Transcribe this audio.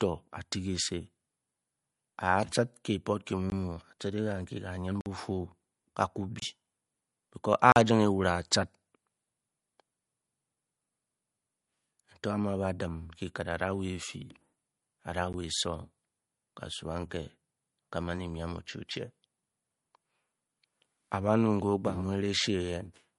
to a-tè kísê, a-tcid kě pot ki mǔ muu, a-tcid e gan ki kanyin bufuu ga (bu) kwu biǐ bikos, a a-jang ewure a-tcid n tò a-muu ǎ-bà dim kiked, aa-da wa e-fii ̌, aa-da wa esong Ka suu anke, ga-maan E-miam oche-oche, aa-ba nung ge ogbam nwu ereshi eyen